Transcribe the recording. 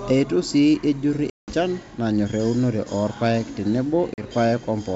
Eitu sii ejurri enchan nanyorr eunore oo rpayek tenebo rpayek wenkaeabila